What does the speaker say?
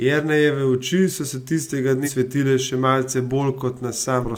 Jernejeve oči so se tistega svetile še malce bolj kot na sam